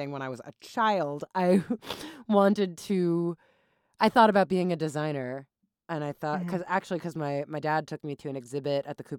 when I was a child, I wanted to. I thought about being a designer and I thought because mm-hmm. actually because my my dad took me to an exhibit at the Cooper